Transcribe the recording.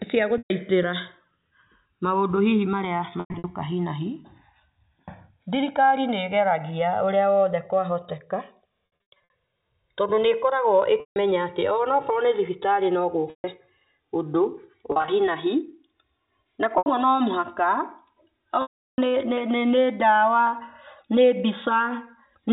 cia gũthaitĩra maũndũ hihi mangĩũka hina hi, thirikari nĩ ĩgeragia ũria wothe kwa hoteka tondũ nĩĩkoragwo ĩkĩmenya atĩ ona okorwo nĩ thibitari no gũke ũndũ wa hina hi na kũogũo no mũhaka nĩ nĩ ndawa, nĩ mbica,